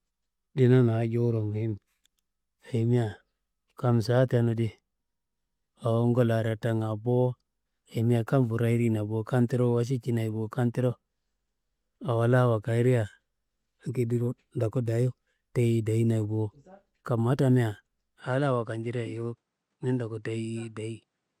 Ndinan awo jowuro muhim, ayimia kam saa tenu di, awongu la retanga bo ayimia, kam furayirina bo kam tiro waši cinaye bo, kam tiro awo la wakayiria, akediro ndako dayi teyi diyeinaye bo, kamma tamea awo la wakanjiria yuwu ni ndako teyi dayi,